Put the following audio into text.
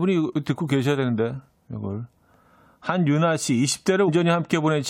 아내분이 듣고 계셔야 되는데 이걸 한윤아 씨, 20대를 온전히 함께 보낸